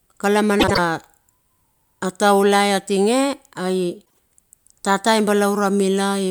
kalamana taulai atinge ai tata i balaure mila